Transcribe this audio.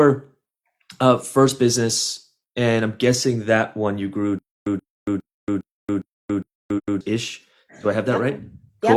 your uh, first business and I'm guessing that one you grew ish. Do I have that yep. right? Cool.